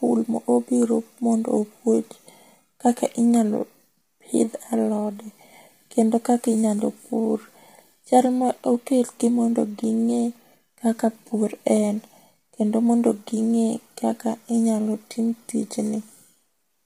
mobiro mondo opuonj kaka inyalo pidh alode kendo kaka inyalo pur, chalni okel gi mondo gi ngee kaka pur en kendo mondo gingee kaka inyalo tim tijni